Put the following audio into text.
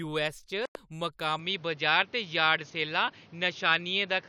US च मकामी बजार ते यार्ड सेलां नशानियें दा